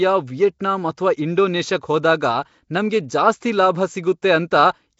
Vietnam ಅಥ್ವಾ ಇಂಡೋನೇಷ್ಯಾಕ್ ಹೋದಾಗ ನಮ್ಗೆ ಜಾಸ್ತಿ ಲಾಭ ಸಿಗುತ್ತೆ ಅಂತ